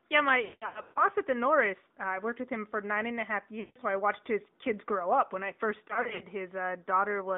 Yeah, my uh, boss at the Norris, uh, I worked with him for nine and a half years, so I watched his kids grow up. When I first started, his uh, daughter